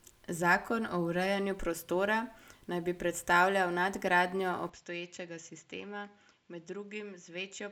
Zakon o urejanju prostora naj bi predstavljal nadgradnjo obstoječega sistema, med drugim z večjo